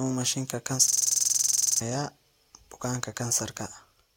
mashiinka kansarku sameeyaa bukaanka kansarka?